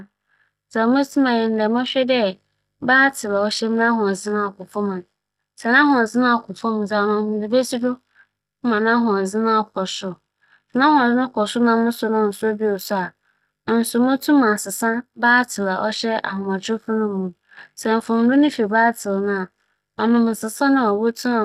a, mpɛn pii no monkͻhwɛ a nna edum akyɛr ntsi. Ntsi medze bͻkͻ ekesi do. Medze si do na sɛ ͻmmba so a, dza meyɛ nye dɛ medze kɛma hͻn a wosiesie "phone" ma wͻfekyer fekyer wͻyɛ no yie ma me. Wowie no dɛm a mutua hͻn kaw na megye m'adze ba fie bedzi mo dwuma. Ntsi mo "phone" nnsͻ